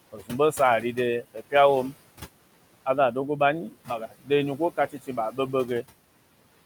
he snu ɓe sari de he piya wom azado go ɓamyi ɓa ga nyigo k aka chni chni ɓa ɓeɓe ge,